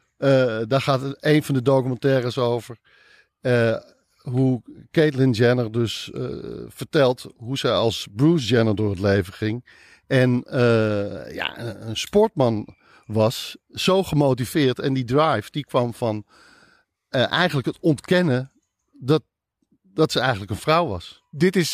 Eh, daar gaat een van de documentaires over. Eh, hoe Caitlyn Jenner dus eh, vertelt hoe zij als Bruce Jenner door het leven ging. En ja, een, sportman was. Zo gemotiveerd. En die drive die kwam van eigenlijk het ontkennen dat, dat ze eigenlijk een vrouw was. Dit is